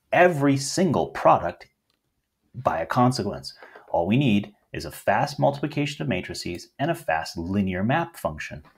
every single product by a consequence. All we need is a fast multiplication of matrices and a fast linear map function.